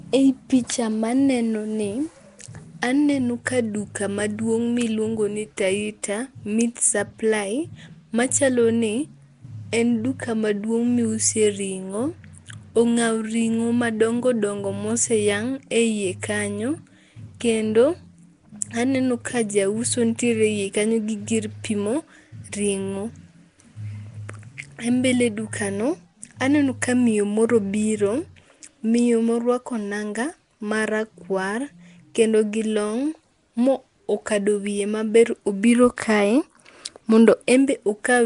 Ei picha maneno ni, aneno ka duka maduong' miluongo ni Taita Meat Supply. Machalo ni en duka maduong' miuse ring'o. Ong'ao ring'o madongo dongo mose yang' e iye kanyo. Kendo aneno ka jauso nitiere e iye kanyo gi gir pimo ring'o. E mbele duka no aneno ka miyo moro biro. Miyo moruako nanga marakuar kendo gi long' mokado wiye maber obiro kae mondo en be okawe